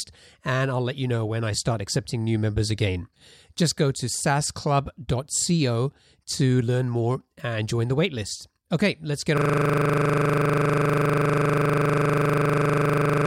and I'll let you know when I start accepting new members again. Just go to saasclub.co to learn more and join the waitlist. Okay, let's get CEO